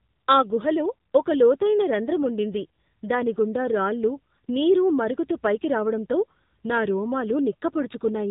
ఆ గుహలో ఒక లోతైన రంధ్రం ఉండింది, దాని గుండా రాళ్ళు, నీరు మరుగుతూ పైకి రావడంతో నా రోమాలు నిక్కపొడుచుకున్నాయి.